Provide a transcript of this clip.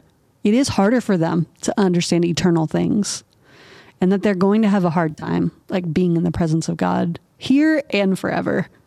it is harder for them to understand eternal things and that they're going to have a hard time, like, being in the presence of God here and forever.